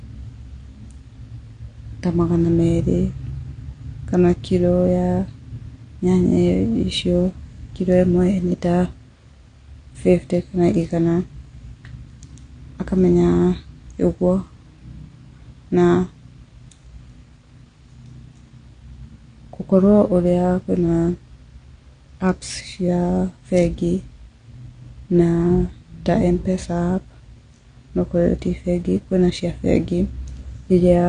ta magana merī, kana kilo ya nyanya icio, kilo īmwe nīta fefūte, kana igana, akamenya ūgūo, naa ,gūkorwo ūrīa, kwīna apps, cia bengi, naa, ta empesa app, onakorwo iyo ti bengi, kwīna cia bengi, iria